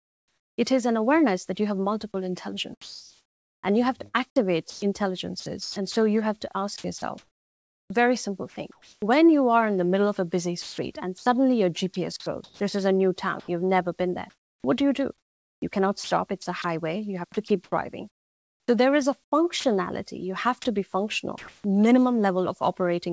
It is an awareness that you have multiple intelligences and you have to mm-hmm. activate intelligences. And so you have to ask yourself very simple things. When you are in the middle of a busy street and suddenly your GPS goes, this is a new town, you've never been there, what do you do? You cannot stop, it's a highway, you have to keep driving. So there is a functionality. You have to be functional, minimum level of operating